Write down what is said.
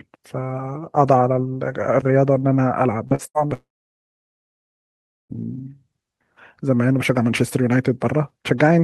فقضى على ال- الرياضه ان انا العب بس طبعا زي ما انا بشجع مانشستر يونايتد بره تشجعي انت